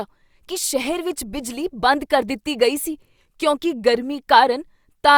ਕੀ ਸ਼ਹਿਰ ਵਿੱਚ ਬਿਜਲੀ ਬੰਦ ਕਰ ਦਿੱਤੀ ਗਈ ਸੀ ਕਿਉਂਕਿ ਗਰਮੀ ਕਾਰਨ